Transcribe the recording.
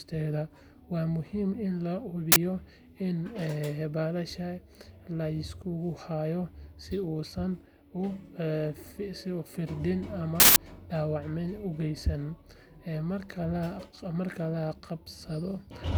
hoosteeda. Waa muhiim in la hubiyo in baalasha la iskugu hayo si uusan u firdhin ama dhaawac u geysan. Marka la qabsado,